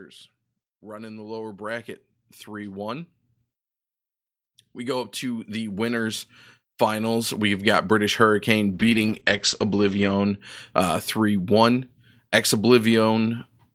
running the lower bracket 3 1. We go up to the winners finals, we've got British Hurricane beating Ex Oblivion uh, 3 uh, 1. Ex Oblivion